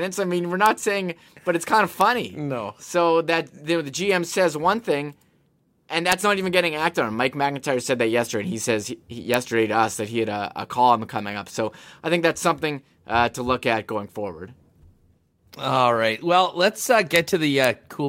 I mean, we're not saying, but it's kind of funny. No. So that you know, the GM says one thing, and that's not even getting acted on. Mike McIntyre said that yesterday, and he says he, yesterday to us that he had a, a column coming up. So I think that's something uh, to look at going forward. All right. Well, let's uh, get to the uh, Coolbet